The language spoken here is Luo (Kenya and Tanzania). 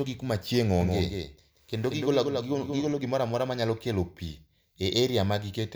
kuma chieng' onge. Kendo gigolo gimora mora manyalo kelo pi e area magiketee